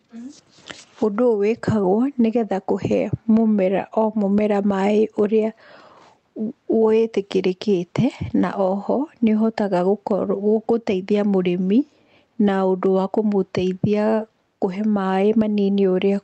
Ũndũ ũyũ wĩkagwo, nĩgetha kũhe mũmera o mũmera maaĩ ũrĩa wĩtĩkĩrĩkĩte, na o ho nĩ ũhotaga gũkorwo, gũteithia mũrĩmi na ũndũ wa kũmũteithia kũhe maaĩ manini o ũrĩa